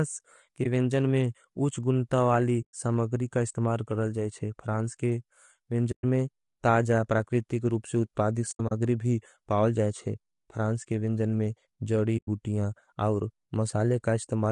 के विन्जन में उच गुन्टा वाली समागरी का इस्तमार करल जाएच्छे फ्रांस के विन्जन में ताजा। प्राक्वितिक रूप से उत्पादिक समागरी भी पाल जाएच्छे फ्रांस के विन्जन में जड़ी, बुटिया और मसाले का इस्तमार